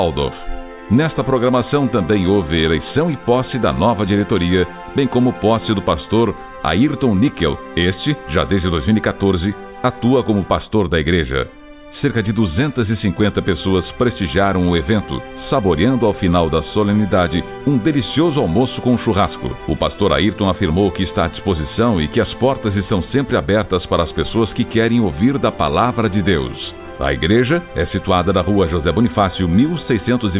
Waldorf. Nesta programação também houve eleição e posse da nova diretoria, bem como posse do pastor Ayrton Nickel. Este, já desde 2014, atua como pastor da igreja. Cerca de 250 pessoas prestigiaram o evento, saboreando ao final da solenidade um delicioso almoço com churrasco. O pastor Ayrton afirmou que está à disposição e que as portas estão sempre abertas para as pessoas que querem ouvir da palavra de Deus. A igreja é situada na rua José Bonifácio, 1623C,